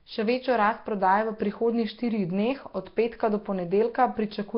Še večjo rast prodaje v prihodnjih štirih dneh, od petka do ponedeljka, pričakujejo